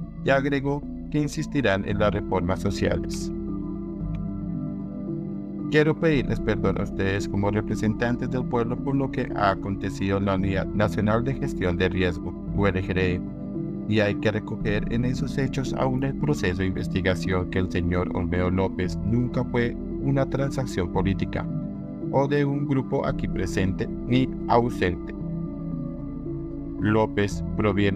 agregó que insistirán en las reformas sociales. Quiero pedirles perdón a ustedes como representantes del pueblo por lo que ha acontecido en la Unidad Nacional de Gestión de Riesgo, UNGRE, y hay que recoger en esos hechos aún el proceso de investigación que el señor Olmedo López nunca fue una transacción política, o de un grupo aquí presente ni ausente. López proviene